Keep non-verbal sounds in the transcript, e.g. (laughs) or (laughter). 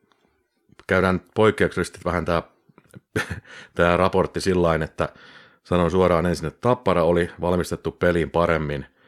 käydään poikkeuksellisesti vähän tämä (laughs) tää raportti sillä että sanon suoraan ensin, että Tappara oli valmistettu peliin paremmin –